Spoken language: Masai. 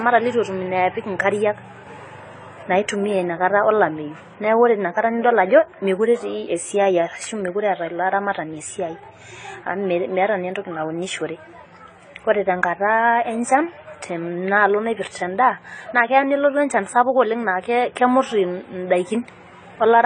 lemeata iweujitin naapik inkariak, naitumiya ina kata olameyu, neaku ore ina kata nidol ajo, mekuree etii esiai, arashu mekure eata ilo aramatani esiai, anaa meata naa entoki naunishore. Ore tenkata enchan, tenaalo naipirta endaa, naakelo nelo enchan sapuk naa kemut indaikin